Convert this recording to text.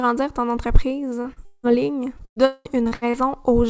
grandir ton entreprise ligne, donne une raison aux